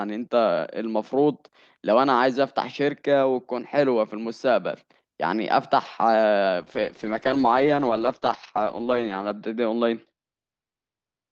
يعني انت المفروض لو انا عايز افتح شركة وتكون حلوة في المستقبل يعني افتح آه، في في مكان معين ولا افتح آه، اونلاين يعني ابتدي اونلاين